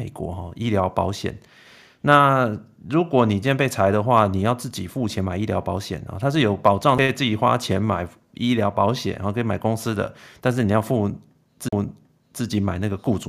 美国哈，医疗保险。那如果你今天被裁的话，你要自己付钱买医疗保险，啊、它是有保障，可以自己花钱买医疗保险，然后可以买公司的，但是你要付自己买那个雇主